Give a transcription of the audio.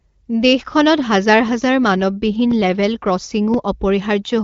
দেশখনত হাজাৰ হাজাৰ মানৱবিহীন লেভেল ক্ৰছিংও অপৰিহাৰ্য